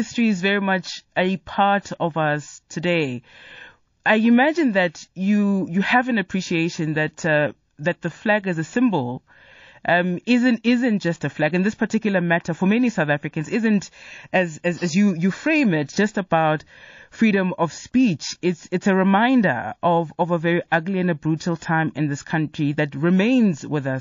is very much a part of us today. I imagine that you you have an appreciation that uh, that the flag is a symbol um, isn't isn't just a flag. And this particular matter for many South Africans isn't as, as as you you frame it just about freedom of speech. It's it's a reminder of of a very ugly and a brutal time in this country that remains with us